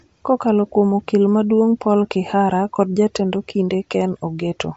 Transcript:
kokalo kuom Okil Maduong' Paul Kihara kod Jatend Okinde Ken Ogeto.